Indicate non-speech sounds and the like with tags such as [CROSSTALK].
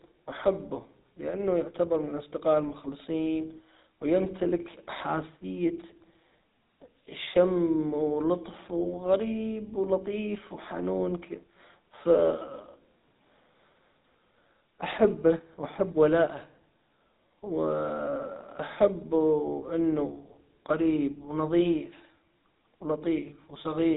احبه لانه يعتبر من الاصدقاء المخلصين ويمتلك حساسية شم ولطف وغريب ولطيف وحنون [HESITATION] احبه وحب ولاءه احبوا انه قريب ونظيف ولطيف وصغير.